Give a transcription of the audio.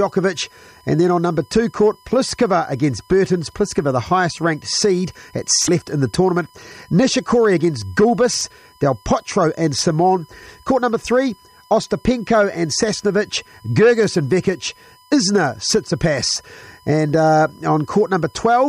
Djokovic. And then on number two court, Pliskova against Bertens. Pliskova, the highest ranked seed at seven left in the tournament. Nishikori against Gulbis, Del Potro and Simon. Court number three, Ostapenko and Sasnovich, Görges and Vekic, Isner pass. And uh, on court number 12,